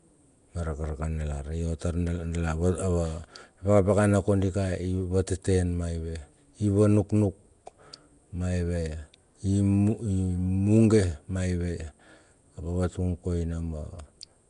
ma rakaraka nalar yo tar dala va pakapakana kodika, vateten maive ivanuknuk maivei ia i muge maive ia vatung koina ma